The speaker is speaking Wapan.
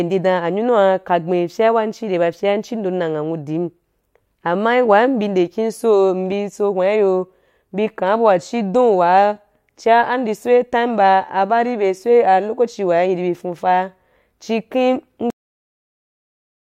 ndi dun anyunua ka gbeí fye wa ndi rai ba fye n chi ndo nna nghanwu dín ama i wa mbi nde kin soo mbi sohwan i yo bi kan bu wa chi dun wa chia bu wa am ndi soí time ba a ba ri bye í soí a lokoci wa i ri fuufaa chi kem mgbaa